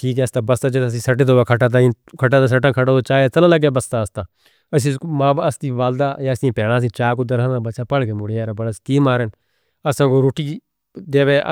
ٹھیک ہے اس تا بس تا جڑا تھی سٹے توہاں کھٹا تھا سٹے کھٹو توہاں کھایا تنہ لگے بستہ اس تا اس دی والدہ یا اس دی پیرہاں سے چائے کو درھان بچہ پڑھ کے موڑیا ربہ رست کی مارن اساں کو روٹی دےوے